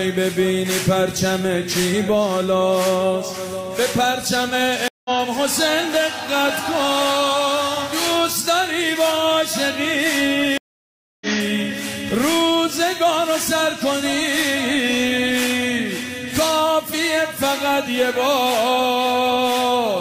ببینی پرچم کی بالاست به پرچم امام حسین دقت کن دوست داری عاشقی روزگار رو سر کنی کافیه فقط یه بار